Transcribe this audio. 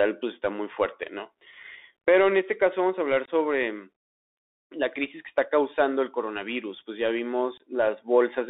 pues está muy fuerte, ¿no? Pero en este caso vamos a hablar sobre la crisis que está causando el coronavirus. Pues ya vimos las bolsas